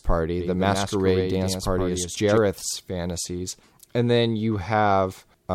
party, the masquerade dance party is Jareth's fantasies, and then you have